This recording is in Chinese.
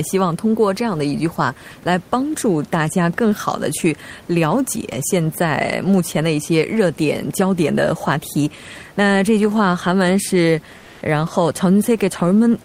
希望通过这样的一句话，来帮助大家更好的去了解现在目前的一些热点焦点的话题。那这句话韩文是。然后，전세계젊은